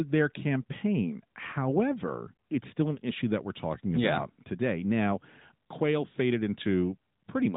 their campaign. However, it's still an issue that we're talking about yeah. today. Now, Quayle faded into pretty